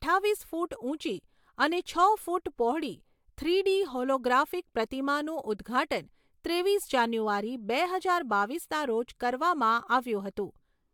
અઠ્ઠાવીસ ફૂટ ઊંચી અને છ ફૂટ પહોળી થ્રીડી હોલોગ્રાફિક પ્રતિમાનું ઉદ્ઘાટન ત્રેવીસ જાન્યુઆરી, બે હજાર બાવીસના રોજ કરવામાં આવ્યું હતું,